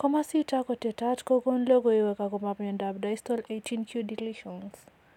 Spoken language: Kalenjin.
Komasitak ko tetat kokon logoiwek akobo miondop distal 18q deletions.